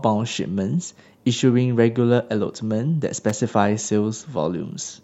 outbound shipments issuing regular allotment that specify sales volumes